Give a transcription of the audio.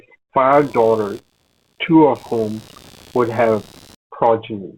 five daughters, two of whom would have progeny.